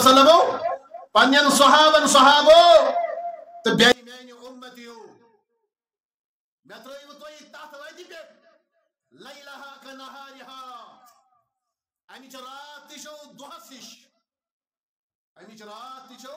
وسلم پنین صحابن صحابو تو بیائی میانی امتیو میں ترویو توی تحت ویدی کھن لیلہا رحا امی چھو رات تی دوہس ہش حسیش امی چھو رات تی